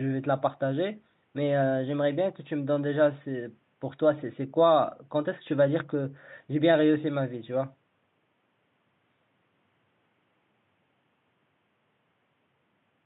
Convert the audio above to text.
vais te la partager. Mais euh, j'aimerais bien que tu me donnes déjà, c'est, pour toi, c'est c'est quoi, quand est-ce que tu vas dire que j'ai bien réussi ma vie, tu vois?